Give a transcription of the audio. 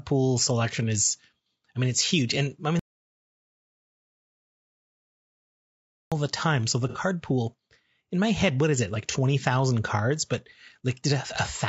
pool selection is, I mean, it's huge. And I mean, the time. So the card pool, in my head, what is it, like 20,000 cards? But like, did a, a